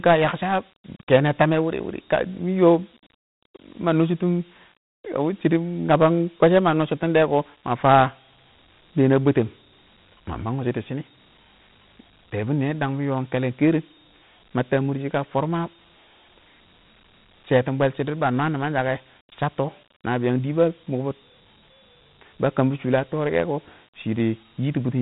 kə yəng shə, kɛnɛ təmmɛ wɪrɪ-wɪrɪ kə mɪ yɔ, mə nʊsshʊngtʊn, ə wɪshɪdʉn ngəbən kwəshɛ mə nʊttʊshʊng kɔ mə fə ɪng bɛn ə bwɛtɛn, mə məng təshɔ dɪ shɪnɪ, tɛɛbʊn nɪyɛ dəng bɪ yɔ kɛlɛn kɛre, məttə ə mʊr shɪ kən fɔrmə shɛtɪn bwəl shɪdo bə nwə nɪməngshə kɛ, shəttɔ, nəbɪyəng dɪ bə mʊkbɔ, ba kəm bʊ shʊlɪ ə tɔrɛ yɛ kɔ shɪ dɪ yɪtʊ bʊtʊn,